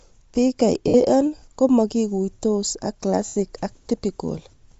PKAN ko makituistos ak classic ak typical